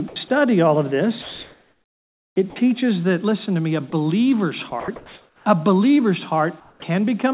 study all of this, it teaches that, listen to me, a believer's heart, a believer's heart can become